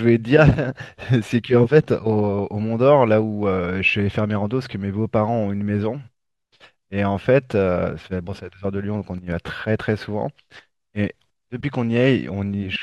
voulais te dire, c'est qu'en fait, au, au Mont d'Or, là où euh, je vais faire mes randos, parce que mes beaux-parents ont une maison. Et en fait, euh, c'est- bon, c'est à deux heures de Lyon, donc on y va très très souvent. Et depuis qu'on y est, on y, je